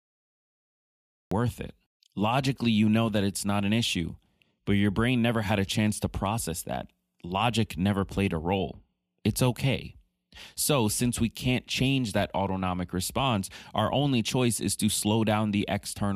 response worth it. Logically, you know that it's not an issue, but your brain never had a chance to process that. Logic never played a role. It's okay. So, since we can't change that autonomic response, our only choice is to slow down the external